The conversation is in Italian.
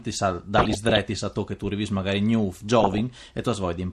sa dagli sdretti sa to, che tu arrivi magari new, giovane e tu vuoi di